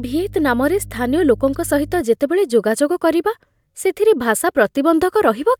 ଭିଏତନାମରେ ସ୍ଥାନୀୟ ଲୋକଙ୍କ ସହିତ ଯେତେବେଳେ ଯୋଗାଯୋଗ କରିବା, ସେଥିରେ ଭାଷା ପ୍ରତିବନ୍ଧକ ରହିବ